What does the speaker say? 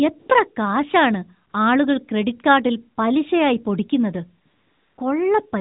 എത്ര കാശാണ് ആളുകൾ ക്രെഡിറ്റ് കാർഡിൽ പലിശയായി പൊടിക്കുന്നത്! കൊള്ളപ്പലിശ